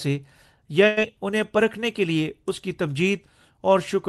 سے یعنی انہیں پرکھنے کے لیے اس کی تمجید اور شکر